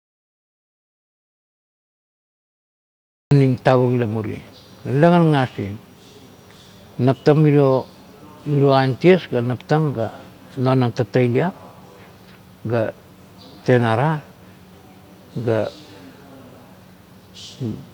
maning tavuk ila muri talekan ngangasieng, naptang irio kain ties ga nonang tatailiat ga tenara ga